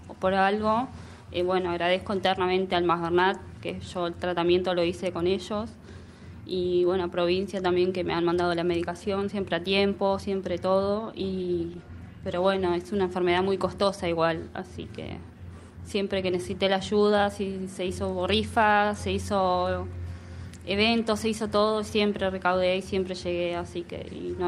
o por algo, bueno, agradezco eternamente al Más Bernat, que yo el tratamiento lo hice con ellos. Y bueno, a provincia también que me han mandado la medicación, siempre a tiempo, siempre todo. pero bueno, es una enfermedad muy costosa igual, así que siempre que necesité la ayuda, si se hizo borrifa, se hizo eventos, se hizo todo, siempre recaudé y siempre llegué, así que no,